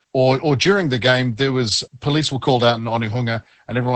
or or during the game, there was police were called out in Onehunga, and everyone